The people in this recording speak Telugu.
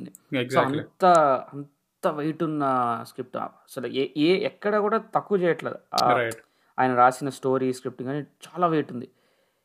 సో అంత అంత వెయిట్ ఉన్న స్క్రిప్ట్ అసలు ఏ ఏ ఎక్కడ కూడా తక్కువ చేయట్లేదు ఆయన రాసిన స్టోరీ స్క్రిప్ట్ కానీ చాలా వెయిట్ ఉంది